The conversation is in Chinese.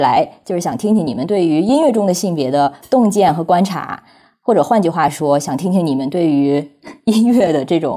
来，就是想听听你们对于音乐中的性别的洞见和观察，或者换句话说，想听听你们对于音乐的这种。